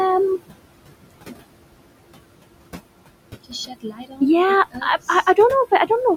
um did you have to shed light on? Yeah, I, I, I don't know if it, I don't know